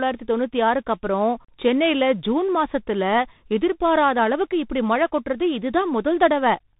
தொள்ளாயிரத்து தொண்ணூத்தி ஆறுக்கு அப்புறம் சென்னைல ஜூன் மாசத்துல எதிர்பாராத அளவுக்கு இப்படி மழ கொட்டுறது இதுதான் முதல் தடவ.